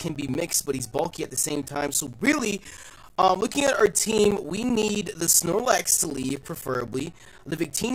can be mixed, but he's bulky at the same time. So really, um, looking at our team, we need the Snorlax to leave, preferably. The Victini